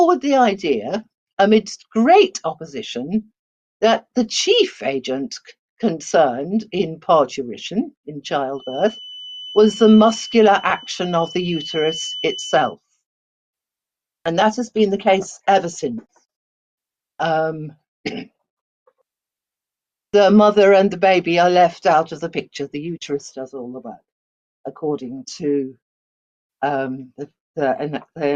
forward the idea, amidst great opposition, that the chief agent concerned in parturition, in childbirth, was the muscular action of the uterus itself. And that has been the case ever since. Um, the mother and the baby are left out of the picture. The uterus does all the work, according to um, the, the, the,